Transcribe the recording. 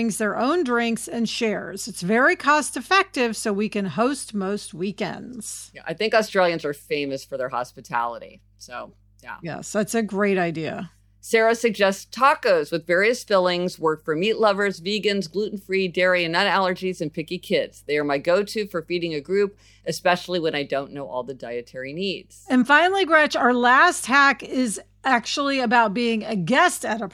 brings their own drinks and shares. It's very cost effective, so we can host most weekends. Yeah, I think Australians are famous for their hospitality. So, yeah. Yes, that's a great idea. Sarah suggests tacos with various fillings work for meat lovers, vegans, gluten free, dairy and nut allergies, and picky kids. They are my go to for feeding a group, especially when I don't know all the dietary needs. And finally, Gretch, our last hack is actually about being a guest at a